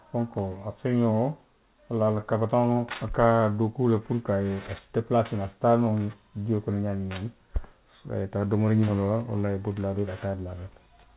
Fonkoo a feňoo, a ka a dookuu le puru ka a ye, a si dépalaasee noo, i si taa noo jio kono ňaamiŋ ňaama. A ye taa dolori ňinoo la, walla aye bo dulaa doo to a ye taa dulaa doo to